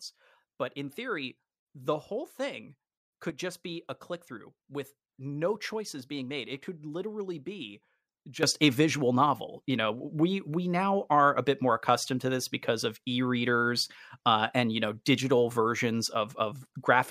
But in theory, the whole thing could just be a click through with no choices being made. It could literally be just a visual novel you know we we now are a bit more accustomed to this because of e-readers uh, and you know digital versions of of graphic